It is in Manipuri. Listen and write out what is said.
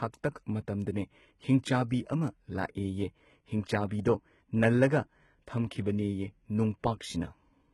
ꯍꯥꯛꯇꯛ ꯃꯇꯝꯗꯅꯦ ꯍꯤꯡꯆꯥꯕꯤ ꯑꯃ ꯂꯥꯛꯑꯦꯌꯦ ꯍꯤꯡꯆꯥꯕꯤꯗꯣ ꯅꯜꯂꯒ ꯊꯝꯈꯤꯕꯅꯦꯌꯦ ꯅꯨꯡꯄꯥꯛꯁꯤꯅ꯫